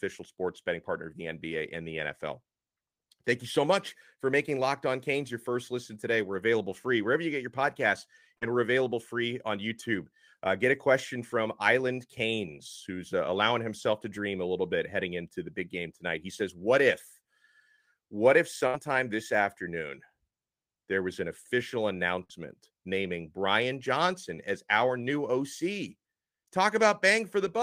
official sports betting partner of the NBA and the NFL. Thank you so much for making Locked On Canes your first listen today. We're available free wherever you get your podcasts, and we're available free on YouTube. Uh, get a question from Island Canes, who's uh, allowing himself to dream a little bit heading into the big game tonight. He says, What if, what if sometime this afternoon there was an official announcement naming Brian Johnson as our new OC? Talk about bang for the